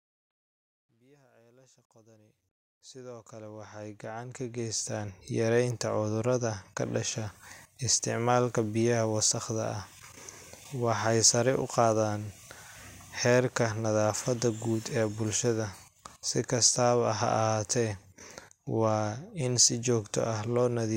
Biyaha ceelasha qodani sidoo kale waxay gacan ka geystaan yareynta cudurrada ka dhasha isticmaalka biyaha wasaqda ah, waxayna sare u qaadaan heerka nadaafadda guud ee bulshada. Si kastaba ha ahaatee, waa in si joogto ah loo